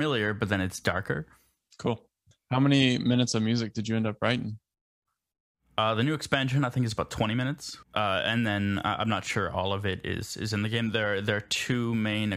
familiar, but then it's darker. Cool. How many minutes of music did you end up writing? Uh, the new expansion, I think, is about 20 minutes, uh, and then uh, I'm not sure all of it is is in the game. There there are two main